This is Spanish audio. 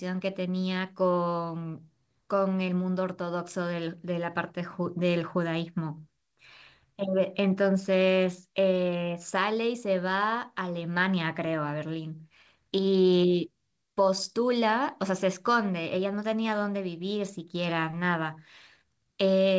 que tenía con, con el mundo ortodoxo del- de la parte ju- del judaísmo. Eh, Entonces eh, sale y se va a Alemania, creo, a Berlín. Y postula, o sea, se esconde. Ella no tenía dónde vivir siquiera, nada.